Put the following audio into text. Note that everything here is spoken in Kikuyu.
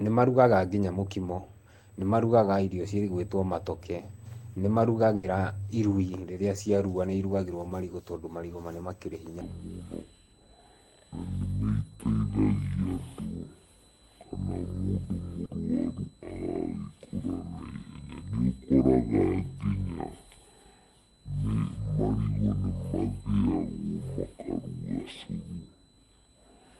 nĩmaruragaga nginya mũkimo, nĩmarugaga irio cigwĩtwo matoke. Nĩ marugagĩra irui rĩrĩa ciarua nĩ ĩrugagerwo marigũ tondũ marigũ nĩ makĩrĩ hinya mũno na nĩmateithagia andũ kana mũndũ mũrũaru agagĩkũra na ihenya. Nĩ ũkoraga nginya marigũ nĩ mathĩagwo makaruga ũcũrũ.